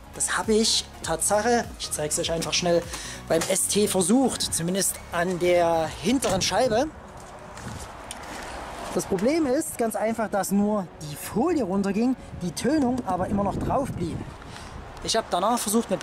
Das habe ich Tatsache, ich zeige es euch einfach schnell, beim ST versucht. Zumindest an der hinteren Scheibe. Das Problem ist ganz einfach, dass nur die Folie runterging, die Tönung aber immer noch drauf blieb. Ich habe danach versucht, mit